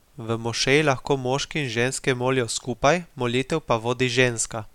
V mošeji lahko moški in ženske molijo skupaj, molitev pa vodi ženska.